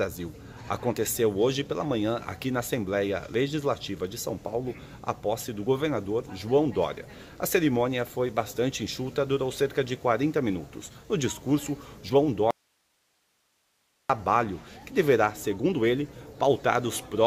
Brasil. Aconteceu hoje pela manhã, aqui na Assembleia Legislativa de São Paulo, a posse do governador João Dória. A cerimônia foi bastante enxuta, durou cerca de 40 minutos. No discurso, João Dória trabalho, que deverá, segundo ele, pautar os